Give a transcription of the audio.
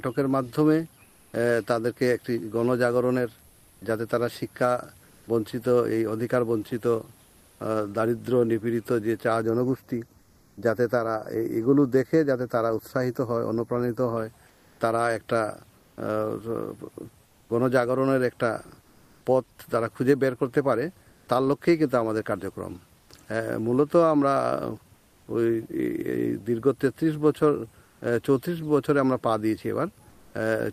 নাটকের মাধ্যমে তাদেরকে একটি গণজাগরণের যাতে তারা শিক্ষা বঞ্চিত এই অধিকার বঞ্চিত দারিদ্র নিপীড়িত যে চা জনগোষ্ঠী যাতে তারা এগুলো দেখে যাতে তারা উৎসাহিত হয় অনুপ্রাণিত হয় তারা একটা গণজাগরণের একটা পথ তারা খুঁজে বের করতে পারে তার লক্ষ্যেই কিন্তু আমাদের কার্যক্রম মূলত আমরা ওই দীর্ঘ তেত্রিশ বছর চৌত্রিশ বছরে আমরা পা দিয়েছি এবার